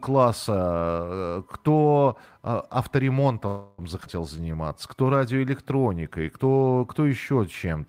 полкласса, э, кто э, авторемонтом захотел заниматься, кто радиоэлектроникой, кто, кто еще чем-то